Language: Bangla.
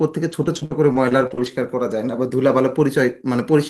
থেকে ছোট ছোট করে ময়লার পরিষ্কার করা যায় না বা ধুলাবালা পরিচয় মানে পরিষ্কার